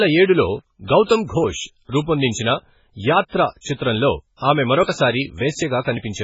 ఏడులో గౌతమ్ ఘోష్ రూపొందించిన యాత్ర చిత్రంలో ఆమె మరొక సారి వేశ్యగా కనిపించారు.